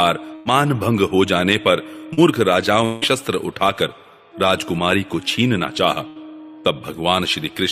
मान भंग हो जाने पर मूर्ख राजाओं शस्त्र उठाकर राजकुमारी को छीनना चाहा तब भगवान श्री कृष्ण